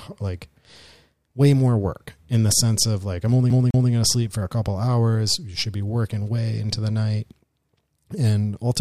like way more work in the sense of like, I'm only going to sleep for a couple hours. You should be working way into the night. And